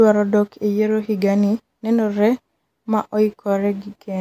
dwaro dok e yiero higa ni nenore ma oikore gi kedo